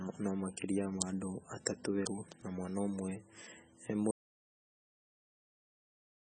no makĩria ma andũ atatũ erũ, na mwana ũmwe